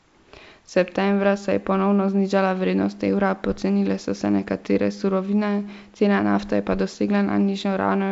Septembra se je ponovno znižala vrednost evra, pocenile so se nekatere surovine, cena nafte pa je dosegla najnižjo raven